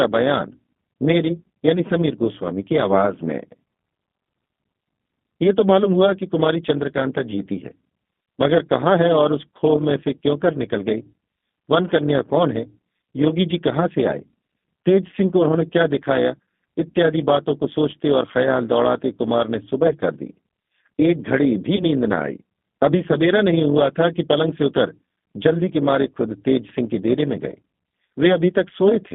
बयान मेरी यानी समीर गोस्वामी की आवाज में ये तो मालूम हुआ कि कुमारी चंद्रकांता जीती है मगर कहाँ है और उस खोह में से क्यों कर निकल गई वन कन्या कौन है योगी जी कहाँ से आए तेज सिंह को उन्होंने क्या दिखाया इत्यादि बातों को सोचते और ख्याल दौड़ाते कुमार ने सुबह कर दी एक घड़ी भी नींद न आई अभी सवेरा नहीं हुआ था कि पलंग से उतर जल्दी के मारे खुद तेज सिंह के डेरे में गए वे अभी तक सोए थे